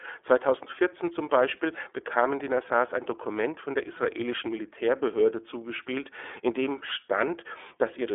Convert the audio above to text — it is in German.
2014 zum Beispiel bekamen die Nassars ein Dokument von der israelischen Militärbehörde zugespielt, in dem stand, dass ihre